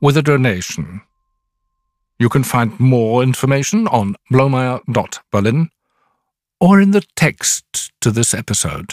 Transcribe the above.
with a donation. You can find more information on blomeyer.berlin or in the text to this episode.